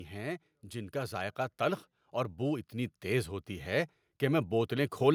ہیں جن کا ذائقہ تلخ اور بو اتنی تیز ہوتی ہے کہ میں بوتلیں کھولنا